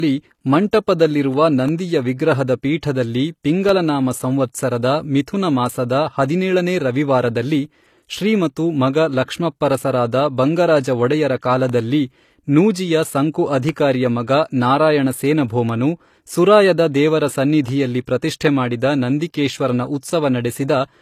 ಮಂಟಪದಲ್ಲಿರುವ ನಂದಿಯ ವಿಗ್ರಹದ ಪೀಠದಲ್ಲಿ, ಪಿಂಗಲನಾಮ ಸಂವತ್ಸರದ ಮಿಥುನ ಮಾಸದ ಹದಿನೇಳನೇ ರವಿವಾರದಲ್ಲಿ, ಶ್ರೀಮತು ಮಗ ಲಕ್ಷ್ಮಪ್ಪರಸರಾದ ಬಂಗರಾಜ ಒಡೆಯರ ಕಾಲದಲ್ಲಿ ನೂಜಿಯ ಸಂಕು ಅಧಿಕಾರಿಯ ಮಗ ನಾರಾಯಣ ಸೇನ ಭೋಮನು, ಸುರಾಯದ ದೇವರ ಸನ್ನಿಧಿಯಲ್ಲಿ ಪ್ರತಿಷ್ಠೆಮಾಡಿದ ನಂದಿಕೇಶ್ವರನ ಉತ್ಸವ ನಡೆಸಿದ